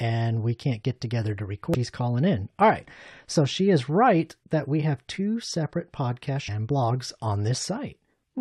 and we can't get together to record She's calling in. All right. So she is right that we have two separate podcast and blogs on this site.